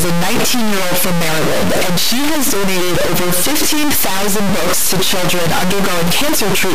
a 19 year old from Maryland, and she has donated over 15,000 books to children undergoing cancer treatment